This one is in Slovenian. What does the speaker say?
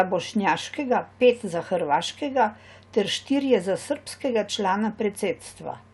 bošnjaškega, pet za hrvaškega ter štirje za srbskega člana predsedstva.